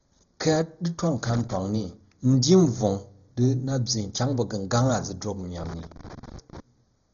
kayat dutwang ka n twang ni n dyyi n bvwong di na byyi nkyang bagungang a zu drok u myamm ni,